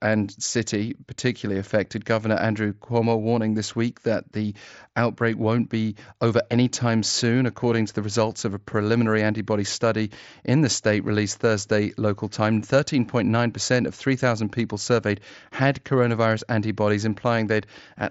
and city particularly affected. Governor Andrew Cuomo warning this week that the outbreak won't be over anytime soon, according to the results of a preliminary antibody study in the state released Thursday local time. 13.9% of 3,000 people surveyed had coronavirus antibodies, implying they'd at